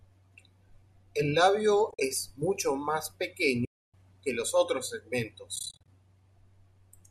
El labio es mucho más pequeño que los otros segmentos.